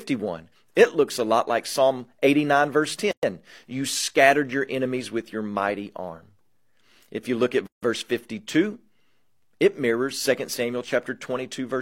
51, it looks a lot like Psalm 89, verse 10. You scattered your enemies with your mighty arm. If you look at verse 52, it mirrors 2 Samuel chapter 22 verse